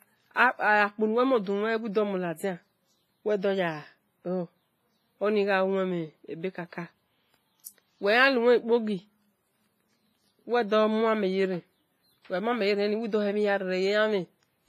apunawemudimu wedumu ledia weduyao oniqauweabekaka uvehilulunuimipoqi wedumumiyera weidumumi yo wehemihirere yo anmi